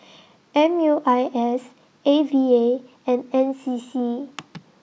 M U I S A V A and N C C